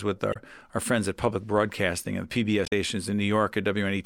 with our, our friends at Public Broadcasting and the PBS stations in New York at WNET